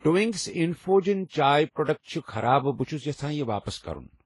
Twinings infusion چاے product چھ خراب ،بہٕ چھس یژھان یہِ واپس کرُن۔